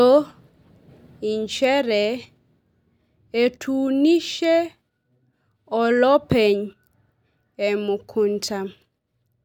inchere etuunishe olopeny emukunta